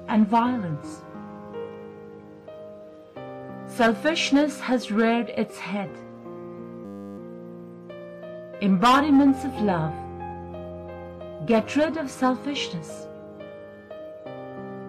and violence. Selfishness has reared its head. Embodiments of love. Get rid of selfishness.